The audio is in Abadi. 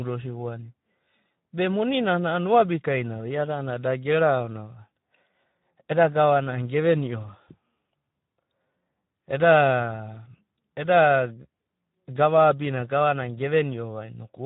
osidi vuani. Be moninana a'anana oabikaina va iada a'ana da gera va eda gavana a'ana geveni'o ro'ava, eda eda gava abina gavanana geveni'o ona